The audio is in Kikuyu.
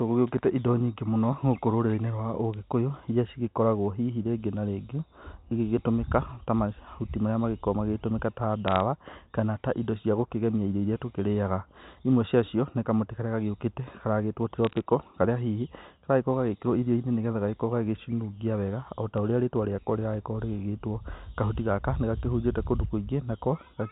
gũgĩũkĩte indo nyingĩ mũno gũkũ rũrĩrĩi-inĩ rwa ũgĩkũyu iria cigĩkoragwo hihi rĩngĩ na rĩngĩ igĩtũmĩka ta mahuti marĩa makoragwo magĩtũmĩka ta ndawa kana ta indo ci gũkĩgemia irio iria tũkĩrĩaga. Imwe cia cio nĩ kamũtĩ karĩa gagĩũkĩte karetwo tropical, karĩa hihi karagĩkorwo gagĩkĩrwo irio-inĩ nĩ getha gagĩgĩkorwo gagĩcinungia wega o taũrĩa rĩtwa rĩako rĩragĩkorwo rĩgĩgĩtwo. Kahuti gaka nĩga kĩhunjĩte kũndũ kũingĩ nako gakĩrĩ